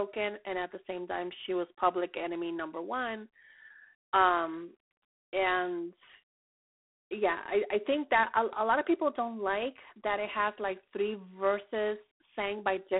broken, and at the same time she was public enemy number one. Um, and yeah, I, I think that a, a lot of people don't like that it has like three verses sang by